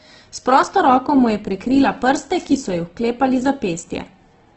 S prosto roko mu je prekrila prste, ki so ji vklepali zapestje.